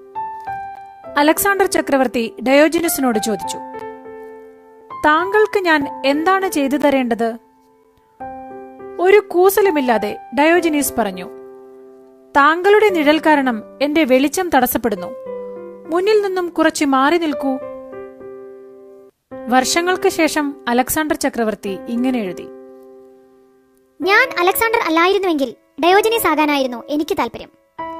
Alexander ചക്രവർത്തി ഡയോജിനസിനോട് ചോദിച്ചു താങ്കൾക്ക് ഞാൻ എന്താണ് ചെയ്തു തരേണ്ടത് ഒരു കൂസലുമില്ലാതെ ഡയോജിനീസ് പറഞ്ഞു താങ്കളുടെ നിഴൽ കാരണം എന്റെ വെളിച്ചം തടസ്സപ്പെടുന്നു മുന്നിൽ നിന്നും കുറച്ച് മാറി നിൽക്കൂ വർഷങ്ങൾക്ക് ശേഷം അലക്സാണ്ടർ ചക്രവർത്തി ഇങ്ങനെ എഴുതി ഞാൻ അലക്സാണ്ടർ അല്ലായിരുന്നുവെങ്കിൽ ഡയോജനീസ് ആകാനായിരുന്നു എനിക്ക് താല്പര്യം